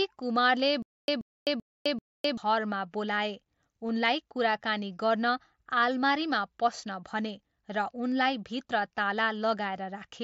कुमारले घरमा बोलाए, उनलाई कुराकानी गर्न अलमारीमा पस्न भने र उनलाई भित्र ताला लगाएर राखे।